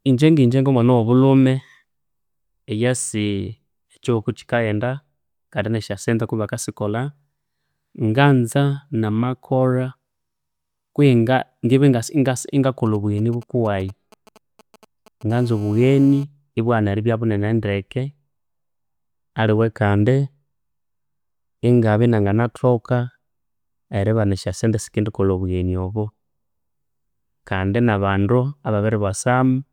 Inje nginje ngomwana owobulhume, eyasi ekyihugho kukyikaghenda kandi nesyasente kubakasikolha, nganza namakolha kwihi ngibya ingakolha obugheni bukuwayi, nganza obugheni ibwaghana eribya bunene ndeke, aliwe kandi ingabya inganinathoka eribana esyasente esikindikolha obugheni obo kandi nabandu ababiribwasamu